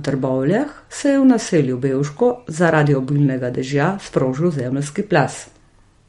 Trbovljah se je v naselju Bevško zaradi obilnega dežja sprožil zemeljski plaz.